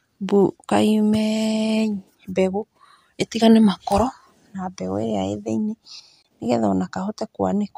bũ kaime mbegũ itigane makoro na mbegũ iria ĩ thĩiniĩ ,nĩgetha ona kahote kwanĩkwo